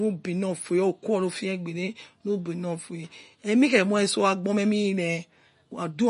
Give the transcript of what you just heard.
ukhor ofin aigbe wo hi bilo fue. Amie khr mo itso aigbo emime odua